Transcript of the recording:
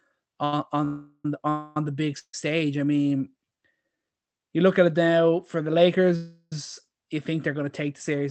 on on the, on the big stage. I mean, you look at it now for the Lakers. You think they're going to take the series